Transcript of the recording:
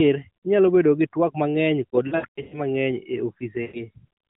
inyalo bedo gi twak mang'eny kod lakteche mang'eny e ofise